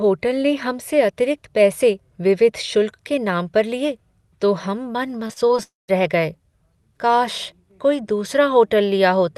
Hotel ने हमसे अतिरिक्त पैसे विविध शुल्क के नाम पर लिए, तो हम मन मसोस रह गए। काश कोई दूसरा होटल लिया